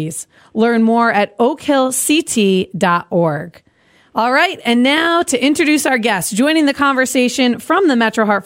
Learn more at oakhillct.org. All right, and now to introduce our guests joining the conversation from the Metro Hartford